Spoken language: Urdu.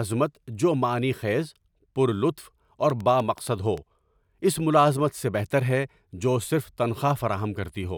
ملازمت جو معنی خیز، پُر لطف اور بامقصد ہو اس ملازمت سے بہتر ہے جو صرف تنخواہ فراہم کرتی ہو۔